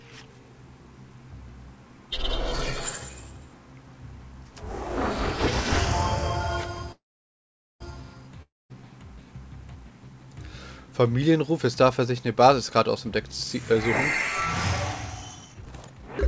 Familienruf, jetzt darf er sich eine Basis gerade aus dem Deck äh, suchen.